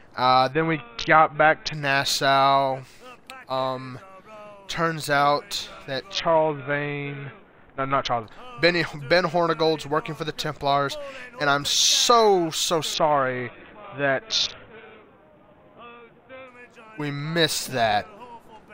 Uh, then we got back to Nassau. Um, turns out that Charles Vane no, not Charles. Benny, ben Hornigold's working for the Templars, and I'm so, so sorry that we missed that.